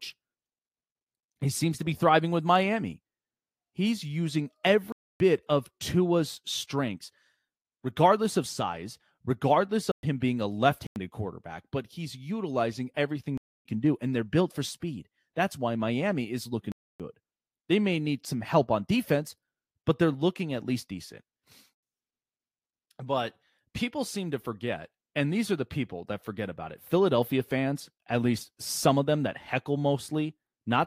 He seems to be thriving with Miami. He's using every bit of Tua's strengths, regardless of size, regardless him being a left handed quarterback, but he's utilizing everything can do, and they're built for speed. That's why Miami is looking good. They may need some help on defense, but they're looking at least decent. But people seem to forget and these are the people that forget about it. Philadelphia fans, at least some of them that heckle mostly, not